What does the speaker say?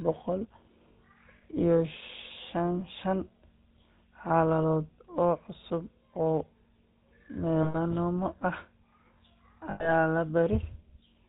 boqol iyo sagashaan xaaladood oo cusub oo melanoma ah ayaa la baari